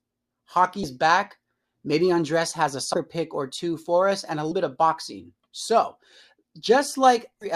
hockey is back, maybe Andres has a soccer pick or two for us, and a little bit of boxing. So, just like